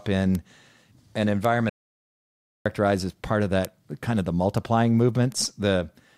in an environment characterize as part of that kind of the multiplying movements, the